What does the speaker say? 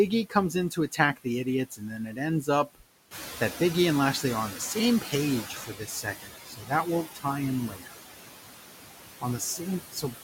Big E comes in to attack the idiots, and then it ends up that Big E and Lashley are on the same page for this second, so that will tie in later. On the same, so